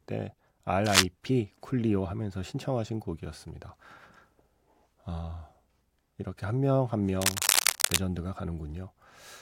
때 RIP 쿨리오 하면서 신청하신 곡이었습니다. 아, 이렇게 한명 한명 한 명 레전드가 가는군요.